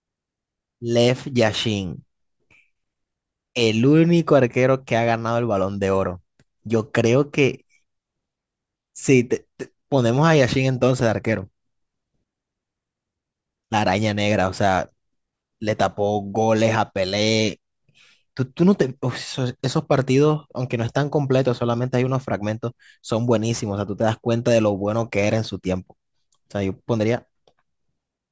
Lev Yashin, el único arquero que ha ganado el Balón de Oro. Yo creo que si te- te- ponemos a Yashin entonces de arquero, la araña negra, o sea, le tapó goles a Pelé. Tú, tú no te, uf, esos, esos partidos, aunque no están completos, solamente hay unos fragmentos, son buenísimos. O sea, tú te das cuenta de lo bueno que era en su tiempo. O sea, yo pondría,